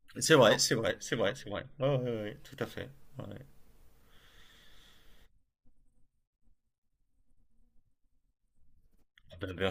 C'est vrai, c'est vrai, c'est vrai, c'est vrai. Ouais, ouais, ouais, ouais, tout à fait. Ouais. Ah ben, bien